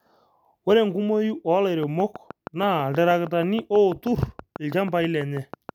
ore enkumooi oo lairemok naa iltarakitani ootu ilchampai lenye